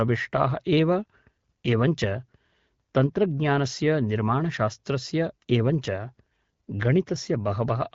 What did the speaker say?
प्रविष्टाः एव एवञ्च तन्त्रज्ञानस्य निर्माणशास्त्रस्य एवञ्च गणितस्य बहवः